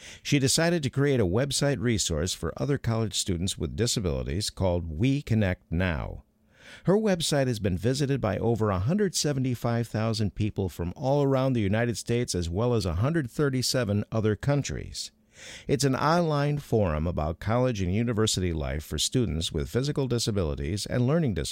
she decided to create a website resource for other college students with disabilities called We Connect Now. Her website has been visited by over 175,000 people from all around the United States as well as 137 other countries. It's an online forum about college and university life for students with physical disabilities and learning